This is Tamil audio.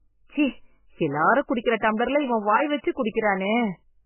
ச்சீ, எல்லாரும் குடிக்கிற டம்ளர்ல இவன் வாய் வெச்சு குடிக்கிறானே.